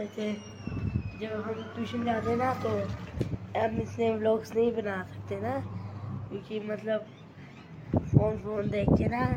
تھے جب ہم ٹیوشن جاتے ہیں نا تو ہم اتنے بلاگس نہیں بنا سکتے نا کیونکہ مطلب فون فون دیکھ کے نا